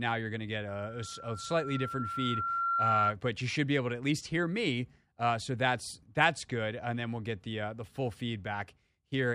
now, you're going to get a, a, a, slightly different feed, uh, but you should be able to at least hear me. Uh, so that's that's good, and then we'll get the uh, the full feedback here